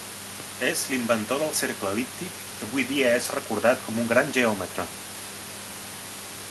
És l'inventor del cercle el·líptic i avui dia és recordat com un gran geòmetra.